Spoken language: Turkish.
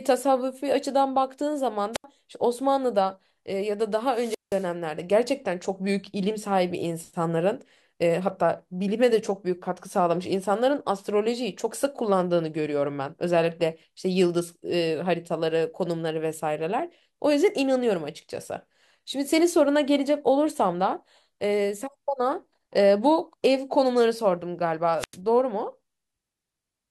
tasavvufi açıdan baktığın zaman da işte Osmanlı'da e, ya da daha dönemlerde gerçekten çok büyük ilim sahibi insanların e, hatta bilime de çok büyük katkı sağlamış insanların astrolojiyi çok sık kullandığını görüyorum ben. Özellikle işte yıldız e, haritaları, konumları vesaireler. O yüzden inanıyorum açıkçası. Şimdi senin soruna gelecek olursam da e, sen bana e, bu ev konumları sordum galiba. Doğru mu?